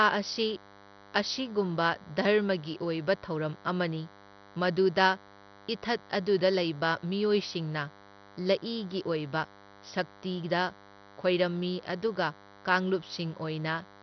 ꯑꯁꯤ ꯑꯁꯤꯒꯨꯝꯕ ꯙꯔꯃꯒꯤ ꯑꯣꯏꯕ ꯊꯧꯔꯝ ꯑꯃꯅꯤ, ꯃꯗꯨꯗ ꯏꯊꯠ ꯑꯗꯨꯗ ꯂꯩꯕ ꯃꯤꯑꯣꯏꯁꯤꯡꯅ ꯂꯩꯏꯒꯤ ꯑꯣꯏꯕ ꯁꯛꯇꯤꯗ ꯈꯣꯏꯔꯝꯃꯤ ꯑꯗꯨꯒ ꯀꯥꯡꯂꯨꯞꯁꯤꯡ ꯑꯣꯏꯅ